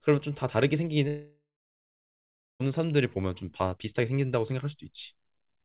그러면 좀 다 다르게 생기긴 없는 사람들이 보면 좀 다 비슷하게 생긴다고 생각할 수도 있지.